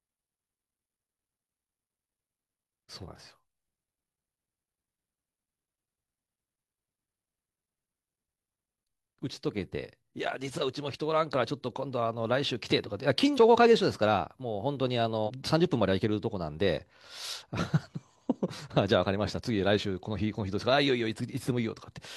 そうなんですよ。打ち解けて、いや、実はうちも人おらんから、ちょっと今度あの来週来てとかって、いや近商工会議所ですから、もう本当にあ30分までは行けるとこなんで、あの あじゃあ分かりました、次来週、この日、この日どうですか、あ、いいよいいよ、いつ、いつでもいいよとかって、